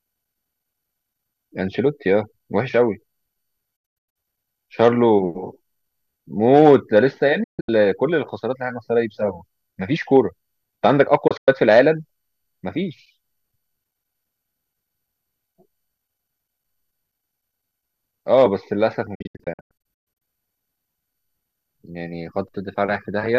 انشيلوتي اه وحش قوي شارلو موت ده لسه يا ابني ال- كل الخسارات اللي احنا خسرها دي بسببه مفيش كوره انت عندك اقوى سكواد في العالم مفيش اه بس للاسف مفيش دفاع يعني خط الدفاع رايح في داهيه